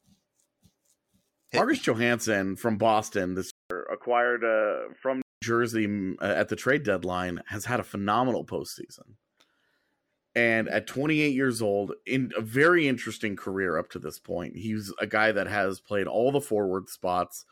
Marcus Johansson from Boston this year, acquired uh, from New Jersey mm, uh, at the trade deadline, has had a phenomenal postseason. And at 28 years old, in a very interesting career up to this point, he's a guy that has played all the forward spots.